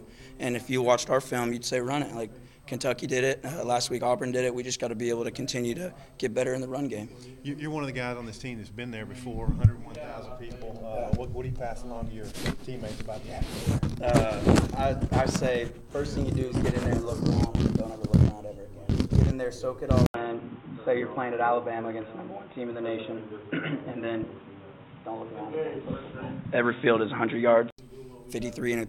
And if you watched our film, you'd say run it. Like Kentucky did it. Uh, last week, Auburn did it. We just got to be able to continue to get better in the run game. You, are one of the guys on this team that's been there before 101,000 people. Uh, what, what, you passing along to your teammates about the Uh, I, I, say, first thing you do is get in there and look around. don't ever look around ever again. Get in there, soak it all in. Say you're playing at Alabama against the number one team in the nation, and then don't look around again. Every field is 100 yards, 53 and a